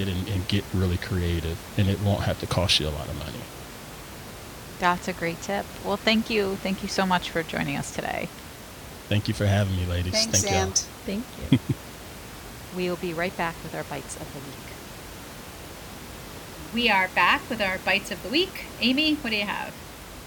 it and, and get really creative and it won't have to cost you a lot of money that's a great tip well thank you thank you so much for joining us today thank you for having me ladies Thanks, thank you thank you we'll be right back with our bites of the week we are back with our bites of the week amy what do you have